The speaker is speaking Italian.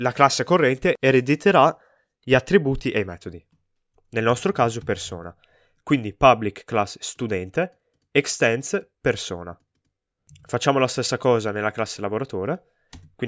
la classe corrente erediterà gli attributi e i metodi. Nel nostro caso persona. Quindi public class studente extends persona. Facciamo la stessa cosa nella classe lavoratore, quindi